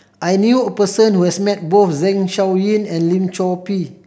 I knew a person who has met both Zeng Shouyin and Lim Chor Pee